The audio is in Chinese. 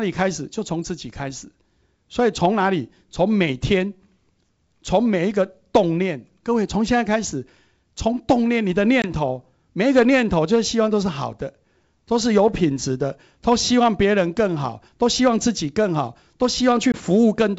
里开始？就从自己开始。所以从哪里？从每天，从每一个动念。各位从现在开始，从动念，你的念头，每一个念头就是希望都是好的。都是有品质的，都希望别人更好，都希望自己更好，都希望去服务更